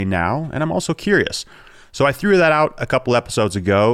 now? And I'm also curious. So I threw that out a couple episodes ago,